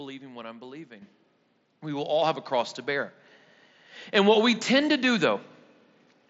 believing what I'm believing? We will all have a cross to bear. And what we tend to do, though,